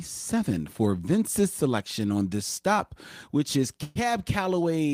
for Vince's selection on this stop, which is Cab Calloway's